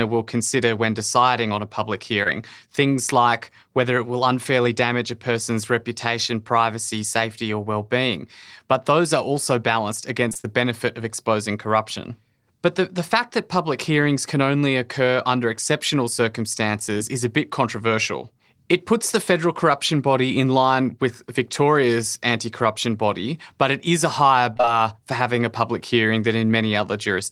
will consider when deciding on a public hearing. Things like whether it will unfairly damage a person's reputation, privacy, safety, or well-being. But those are also balanced against the benefit of exposing corruption. But the, the fact that public hearings can only occur under exceptional circumstances is a bit controversial. It puts the federal corruption body in line with Victoria's anti corruption body, but it is a higher bar for having a public hearing than in many other